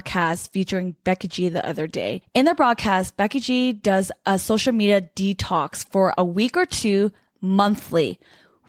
broadcast featuring Becky G the other day. In the broadcast, Becky G does a social media detox for a week or two monthly,